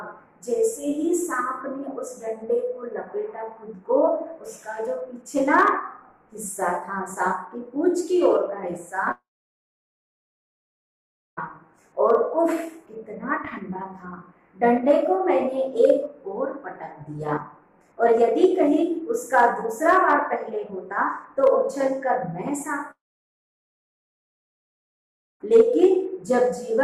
जैसे ही सांप ने उस डंडे को लपेटा खुद को उसका जो पिछला हिस्सा था सांप की पूछ की ओर का हिस्सा और उफ कितना ठंडा था डंडे को मैंने एक और पटक दिया और यदि कहीं उसका दूसरा बार पहले होता तो उछल कर मैं सांप लेकिन जब जीवन